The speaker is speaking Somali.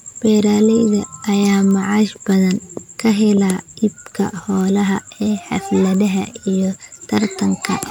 Beeralayda ayaa macaash badan ka hela iibka xoolaha ee xafladaha iyo tartanka